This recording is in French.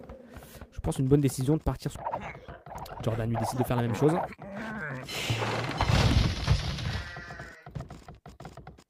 je pense, une bonne décision de partir sur Jordan lui décide de faire la même chose.